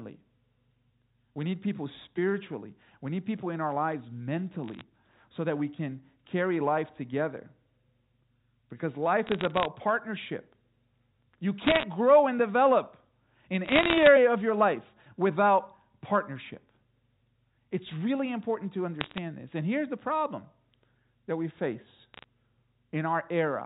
We need people spiritually. We need people in our lives mentally so that we can carry life together. Because life is about partnership. You can't grow and develop in any area of your life without partnership. It's really important to understand this. And here's the problem that we face in our era.